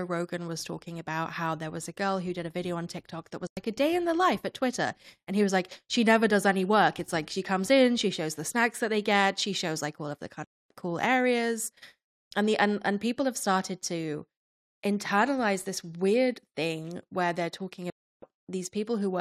Rogan was talking about how there was a girl who did a video on TikTok that was like a day in the life at Twitter. And he was like, she never does any work. It's like she comes in, she shows the snacks that they get, she shows like all of the kind like cool areas. And the and, and people have started to internalize this weird thing where they're talking these people who